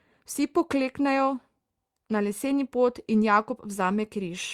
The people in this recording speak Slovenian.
Vsi pokleknejo na leseni pod in Jakob vzame križ.